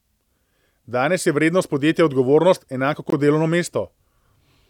Danes je vrednost podjetja odgovornost, enako kot delovno mesto.